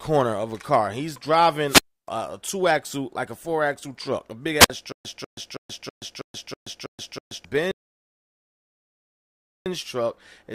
corner of a car. He's driving a, a two axle, like a four axle truck, a big ass truck, Benz truck is